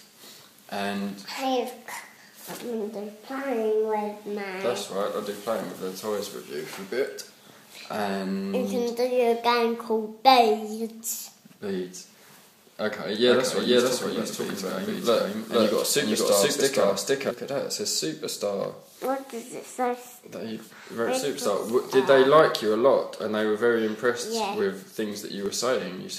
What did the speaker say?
And. I've come playing with me. That's right, I'll do playing with the toys with you for a bit. And. You can do a game called Beads. Beads. Okay, yeah, that's right. You was talking about the beads game. Look, and you got a superstar sticker. Look at that. It says superstar. What does it say? They wrote superstar. W- Did they like you a lot? And they were very impressed Yeah. with things that you were saying. You